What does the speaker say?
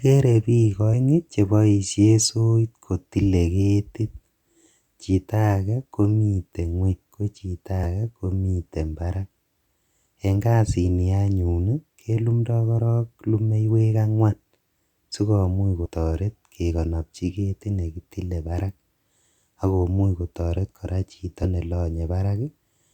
Okeree biik oeng cheboishen soiit kotile ketit, chito akee komiten ngweny ko chito akee komiten barak, en kasini anyun kelumdo korong lumeiwek ang'wan sikomuuch kotoret kekonobchi ketit nekitile barak akomuch kotoret kora chito nelonye barak